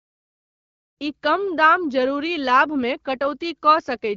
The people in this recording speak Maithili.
एकर अतिरिक्त ई कम दाम जरूरी लाभमे कटौती कऽ सकैत